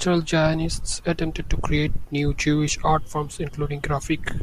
Zionists attempted to create new Jewish art forms, including graphic